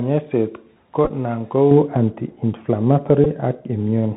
Kanyasiet ko nan ko uu anti inflammatory ak immune